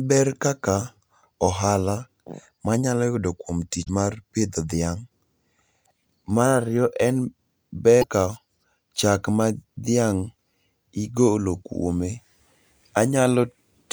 ber kaka ohala ma anyalo yudo kuom tich mar pitho dhiang', marariyo en ber kaka chak ma dhiang igolo kuome anyalo